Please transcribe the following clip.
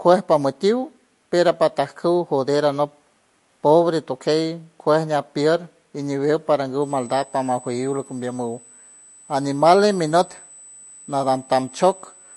pues pamakiut pero pata juld joder anok pobre tokei cuesh ñiapiok iñibeu parangu maldad pamajoyul umbielmo animale minot naran tanchoc